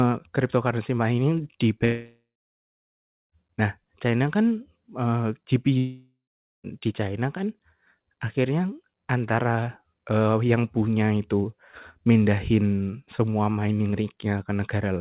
cryptocurrency mining di-ban Nah, China kan, uh, eh, GPU-GPU di China kan akhirnya antara, uh, yang punya itu mindahin semua mining rignya ke negara